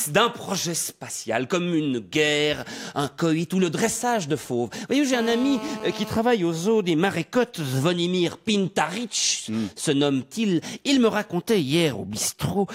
d'un projet spatial, comme une guerre, un coït ou le dressage de fauves. Vous voyez, j'ai un ami euh, qui travaille aux zoo des marécottes, Vonimir Pintarich, hmm. se nomme-t-il. Il me racontait hier au bistrot